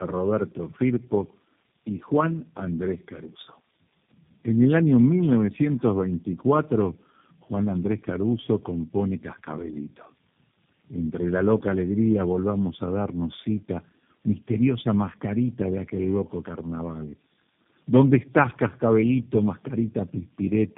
Roberto Firpo y Juan Andrés Caruso. En el año 1924, Juan Andrés Caruso compone Cascabelito. Entre la loca alegría volvamos a darnos cita, misteriosa mascarita de aquel loco carnaval. ¿Dónde estás, cascabelito, mascarita pispireta,